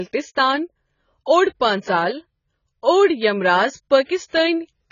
بَلتِستان، اوڈپٲنٛژال، اوڈیَمراز پآکستٲنؠ